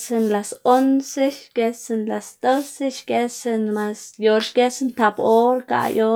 las once, xgesna las doce, xgesná mas yu or xgesná tap or, gaꞌy